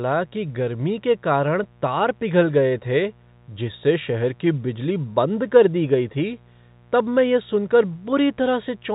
चला कि गर्मी के कारण तार पिघल गए थे जिससे शहर की बिजली बंद कर दी गई थी तब मैं यह सुनकर बुरी तरह से